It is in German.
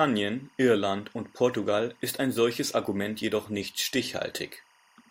Irland und Portugal ist ein solches Argument jedoch nicht stichhaltig!